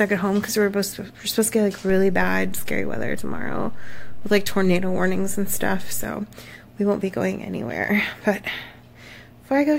at home because we're, both, we're supposed to get like really bad, scary weather tomorrow with like tornado warnings and stuff. So we won't be going anywhere. But before I go